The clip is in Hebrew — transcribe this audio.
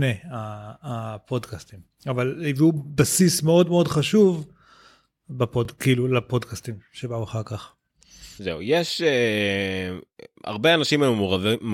הפודקאסטים, אבל הביאו בסיס מאוד מאוד חשוב בפוד, כאילו לפודקאסטים שבאו אחר כך. זהו, יש אה, הרבה אנשים היו מעורבים,